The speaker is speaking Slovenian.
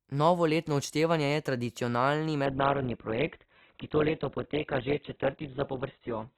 Novoletno odštevanje je tradicionalni mednarodni projekt, ki to leto poteka že četrtič zapovrstjo.